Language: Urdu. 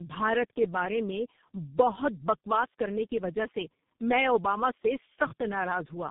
بھارت کے بارے میں بہت بکواس کرنے کی وجہ سے میں اوباما سے سخت ناراض ہوا۔